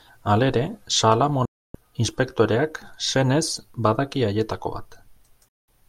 Halere, Salamone inspektoreak, senez, badaki haietako bat.